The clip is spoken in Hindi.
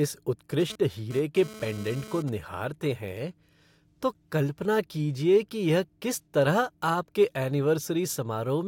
इस उत्कृष्ट हीरे के पेंडेंट को निहारते हैं, तो कल्पना कीजिए कि यह किस तरह आपके ऐनिवर्सरी समारोह